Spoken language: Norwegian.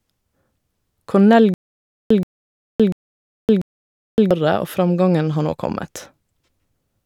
Cornell-grimen større og framgangen har nå kommet.